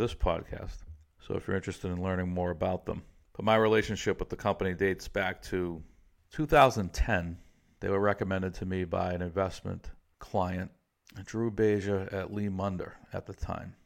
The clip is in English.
this podcast. So if you're interested in learning more about them. But my relationship with the company dates back to 2010. They were recommended to me by an investment client, Drew Beja at Lee Munder at the time.